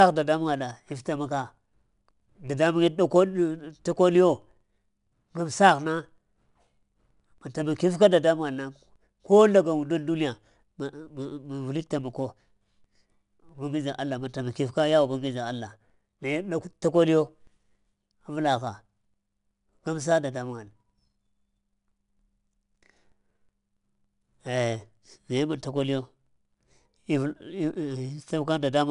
dadambuwaɗa iftamaka, dadambuŋwe takoɗiyo, gamsaghna ma tamakifka dadambŋwaɗ, ko ndaga umndaŋ duniya ma vli taimako, ubangijin allah ma tamakifka ya ubangijin allah naye takoɗiyo avlagha gamsa dadambuwaɗ eh naye ma takoɗiyo if-tamaka dadambuŋ